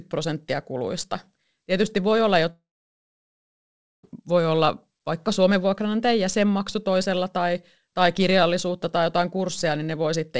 prosenttia kuluista. Tietysti voi olla jotain voi olla vaikka Suomen vuokranantajan jäsenmaksu toisella tai, tai kirjallisuutta tai jotain kursseja, niin ne voi sitten